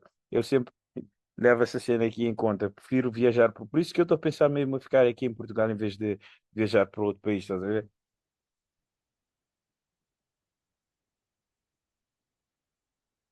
eu sempre levo essa cena aqui em conta. Prefiro viajar, por, por isso que eu estou a pensar mesmo a ficar aqui em Portugal em vez de viajar para outro país, estás a ver?